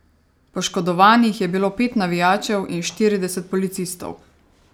Poškodovanih je bilo pet navijačev in štirideset policistov.